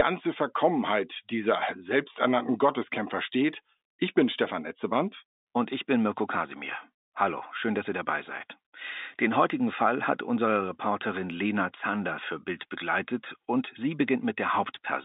ganze Verkommenheit dieser selbsternannten Gotteskämpfer steht. Ich bin Stefan Netzeband. Und ich bin Mirko Kasimir. Hallo, schön, dass ihr dabei seid. Den heutigen Fall hat unsere Reporterin Lena Zander für Bild begleitet und sie beginnt mit der Hauptperson,